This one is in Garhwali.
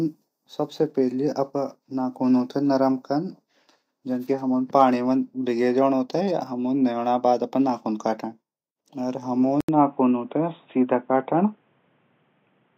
सबसे पैली हमन अपड नाखूनो थै नरम कन। जनकी हम पाणी मा भिजो दीण ऊंथैई और नहाणो बाद अपड नाखून कटण। अर हमन नाखूनो थै सीधा कटण